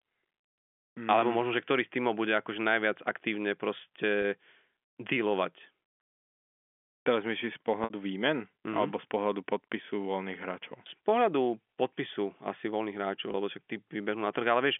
Mm. Alebo mhm. možno, že ktorý z týmov bude akože najviac aktívne proste dealovať. Teraz myslíš z pohľadu výmen? Mm-hmm. Alebo z pohľadu podpisu voľných hráčov? Z pohľadu podpisu asi voľných hráčov, lebo však tí vyberú na trh. Ale vieš,